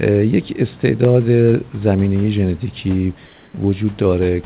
یک استعداد زمینه ژنتیکی وجود داره که